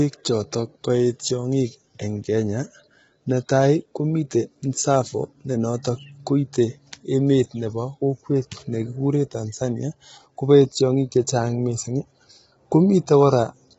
Mitei tsavo ne notok koite emet ab Tanzania mitei koraa